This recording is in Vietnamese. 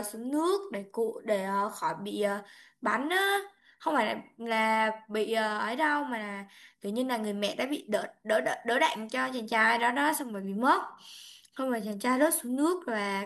xuống nước để cụ để ờ, khỏi bị ờ, bắn á không phải là, là bị ờ, ấy đâu mà là kiểu như là người mẹ đã bị đỡ đỡ đỡ, đỡ đạn cho chàng trai đó đó xong rồi bị mất không rồi chàng trai rớt xuống nước và